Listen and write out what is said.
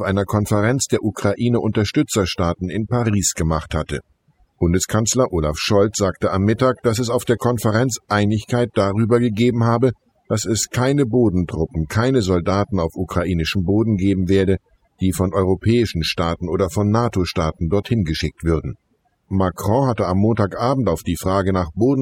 einer Konferenz der Ukraine Unterstützerstaaten in Paris gemacht hatte. Bundeskanzler Olaf Scholz sagte am Mittag, dass es auf der Konferenz Einigkeit darüber gegeben habe, dass es keine Bodentruppen, keine Soldaten auf ukrainischem Boden geben werde, die von europäischen Staaten oder von NATO-Staaten dorthin geschickt würden. Macron hatte am Montagabend auf die Frage nach